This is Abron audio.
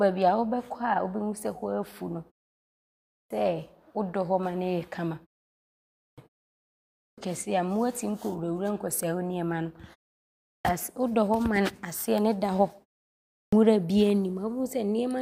baabi a wobɛkɔ a, wobɛhu sɛ hɔ afu no, sɛ wodɔ hɔ ma no yɛ kama kɛseɛ a mmoa tim kɔwurawura mu kɔsɛe wo nnoɔma no wodɔ hɔ ma aseɛ no da hɔ nwura biaa nnim a, wobɛhu sɛ nnoɔma